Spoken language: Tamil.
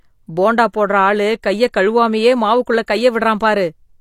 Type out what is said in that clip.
போண்டா போடற ஆளு கையக் கழுவாமயே மாவுக்குள்ள கைய விடுறான் பாரு.